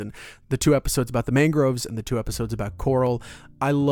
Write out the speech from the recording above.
the two episodes about the mangroves and the two episodes about coral. I loved